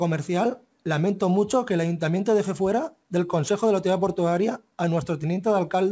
comercial, lamento mucho que el ayuntamiento deje fuera del Consejo de la Autoridad Portuaria a nuestro teniente de alcalde